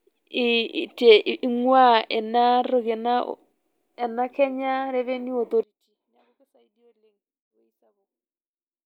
ingwaa ena toki ena kenya revenue authority niaku kisaidia oleng ewuei sapuk.